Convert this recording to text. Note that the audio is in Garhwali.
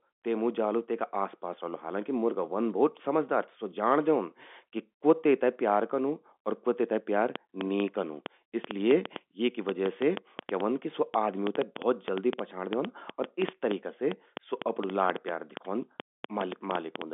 तेमू जालू अर तेका आस-पास रौलू। हालांकि, मुर्गा भौत समझदार ह्वोंद। स्वो जाण द्योंद कि क्वो तेते प्यार कनू अर क्वो नीं कनूं। इसलिए, ये तरीका से स्वो आदम्यूं ते पछांण द्योंद अर इस तरीका से स्वो अपणूं लाड प्यार दिखौंद मालिकूं